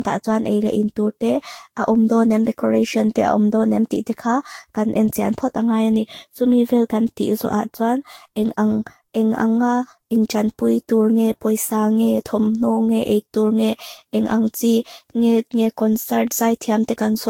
ta tsuan eile in tute, a umdonem dekoration te a umdonem titika. Kan entsian pot angay ani, tsumivel kan tīlso a tsuan, eng anga injan pui tur nge, poisa nge, thomno nge, ek tur nge. Eng ang tsi nge konsert saitiam te kan